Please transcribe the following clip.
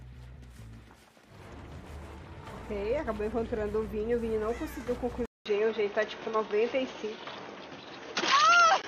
tentei, acabou encontrando o Vini, o Vini não conseguiu concluir o Gen, o Gen tá tipo 95. Ah!